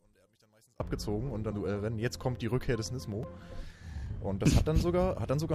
und er hat mich dann meistens abgezogen und dann Duellrennen, jetzt kommt die Rückkehr des Nismo. Und das hat dann sogar, hat dann sogar